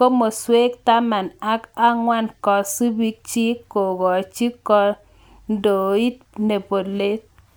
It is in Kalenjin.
komasweek taman ak angwan kasubiik chiik kogajo kondit nepolet.